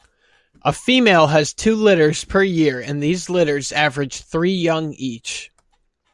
A female has two litters per year and these litters average three young each.